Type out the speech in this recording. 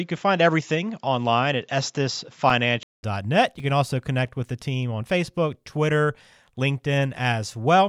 you can find everything online at estesfinancial.net. You can also connect with the team on Facebook, Twitter, LinkedIn as well.